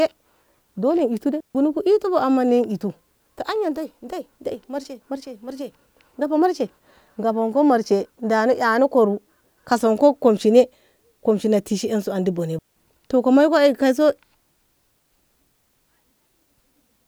dole itu dai nguni ku itu bu amma ne itu ta anya dai dai marshe marshe ngafa marshe dano ƙano koru kasan ko komshine komshine a tishe yansu andi bone to ko moiko ei kaiso